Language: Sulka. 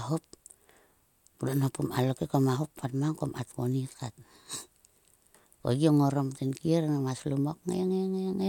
hop nonho pum kalo kek, kum hop pat mang kom kat konit kat. Ko gi ngorom tenkier ma slomok ngai, ngai,